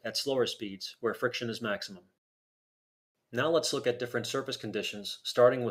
at slower speeds where friction is maximum. Now let's look at different surface conditions, starting with